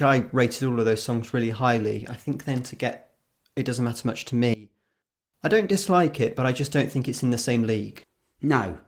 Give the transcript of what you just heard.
I rated all of those songs really highly, I think then to get It Doesn't Matter Much to Me, I don't dislike it, but I just don't think it's in the same league. No.